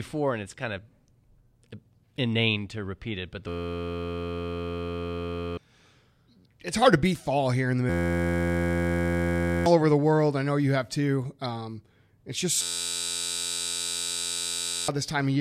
before, and it's kind of inane to repeat it, but the It's hard to beat fall here in the all over the world. I know you have too. Um, it's just this time of